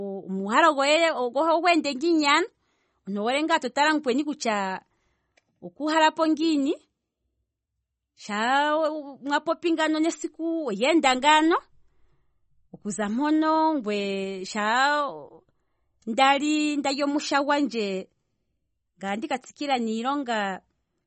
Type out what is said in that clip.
omuuhalo gohe ogweende ngiini ano, omuntu owoole ngaa totala mukweni kutya okuuhalapo ngiini, shaa mwapopi ngano nesiku olyeenda ngaano, okuza mpono ngwee, sha ndali omusha gwandje ngaye andika tshikila niinilonga,